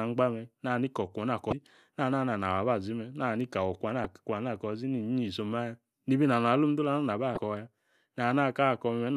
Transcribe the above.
agba me̱ na ko kwona ko̱ zi nani ana nawo aba zima nani kawo kwa na kwa ana ko̱ zi ni inyiyi isom aya. Nibi inanong alom ni indola na naba ako̱ ya. Nana aka ko̱ me̱